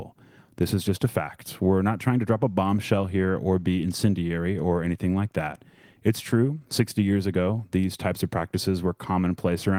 This is just a fact. We're not trying to drop a bombshell here or be incendiary or anything like that. It's true, 60 years ago, these types of practices were commonplace